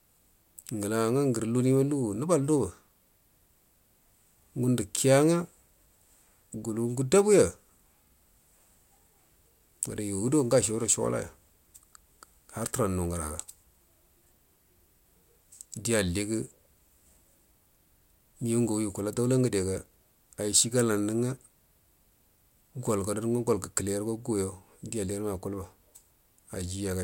ngla nga ngaru lunima lugit nubal aloba ngandu kiya nga gala ugu daluya re yudo ugashodo shugoloya harturannu ngraga do elligu migau ngagu gukala daula ngudega aishi golanunu nga gol gadan nga gol gəkəlero guyo di elligaro ma akuba ajiya